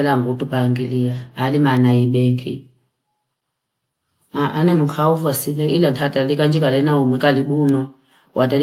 yakulya mtu pungilia ali mubenki, ah ah nakaova sile ila tata lika njilale naumwa kalibuni wateleka